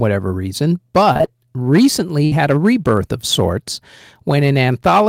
whatever reason, but recently had a rebirth of sorts when an anthology